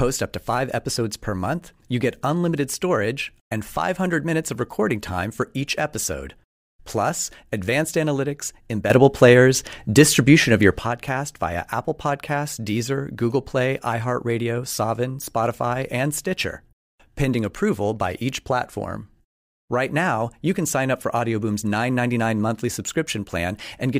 post up to five episodes per month, you get unlimited storage, and 500 minutes of recording time for each episode. Plus, advanced analytics, embeddable players, distribution of your podcast via Apple Podcasts, Deezer, Google Play, iHeartRadio, Saavn, Spotify, and Stitcher. Pending approval by each platform. Right now, you can sign up for Audioboom's $9.99 monthly subscription plan and